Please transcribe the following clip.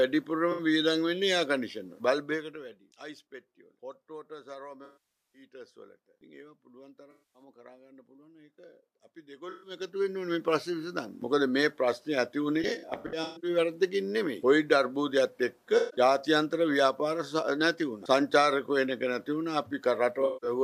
වැඩිපුරම වියදම් වෙන්නේ එයා කන්ඩිෂන් වල. බල්බ් එකකට වැඩි. අයිස් පෙට්ටිය වල. හොට් වෝටර් සර්ව හීටර්ස් වලට. ඉතින් ඒවා පුළුවන් තරම් ආවම කරා ගන්න පුළුවන්. ඒක අපි දෙකොල්ලම එකතු වෙන්න ඕනේ මේ ප්‍රශ්නේ විසඳන්න. මොකද මේ ප්‍රශ්නේ ඇති උනේ අපේ ආණ්ඩුවේ වැරද්දකින් නෙමෙයි. කොවිඩ් අර්බුදයත් එක්ක ජාත්‍යන්තර ව්‍යාපාර නැති වුණා. සංචාරක වෙන එක නැති වුණා. අපි රටවල් වැහුවාම